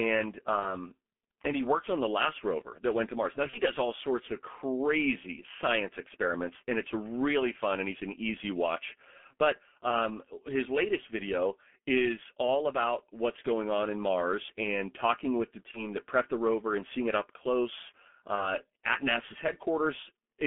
And, um, and he worked on the last rover that went to Mars. Now he does all sorts of crazy science experiments, and it's really fun, and he's an easy watch. But um, his latest video is all about what's going on in Mars and talking with the team that prepped the rover and seeing it up close uh, at NASA's headquarters